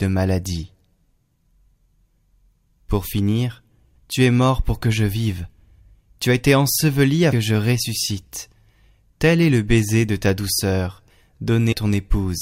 de maladie. Pour finir, tu es mort pour que je vive, tu as été enseveli que je ressuscite. Tel est le baiser de ta douceur, donné ton épouse.